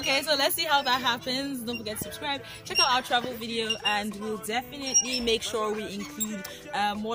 okay, so let's see how that happens. Don't forget to subscribe, check out our travel video, and we'll definitely make sure we include uh, more